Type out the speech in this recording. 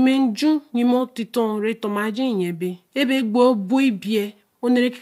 nju, lyime titon re ton ma ajer yen be, re be gbowa e bo ebei o-nee re